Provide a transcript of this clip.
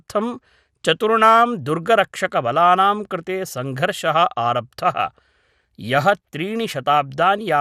चतुर्णां दुर्गरक्षकबलानां कृते सङ्घर्षः आरब्धः, यः त्रीणि शताब्दानि